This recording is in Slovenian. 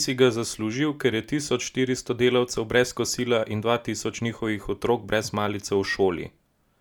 si ga zaslužil, ker je tisoč štiristo delavcev brez kosila in dva tisoč njihovih otrok brez malice v šoli.